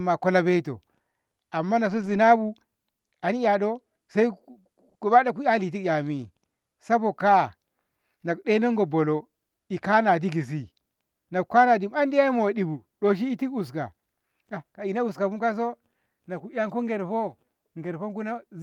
a kwala baito amma naso zinabu andi 'yado sosai kubadaku gyalidin kyammi saboka'a nadainogo bono eh kanadi kisi, na kanadi andi eh moɗibu doshi itu uska a ina uskabu kauso na ku 'yanko garfo, garfon guno